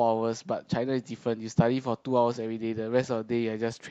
four hours but China is different you study for two hours everyday the rest of the day you're just training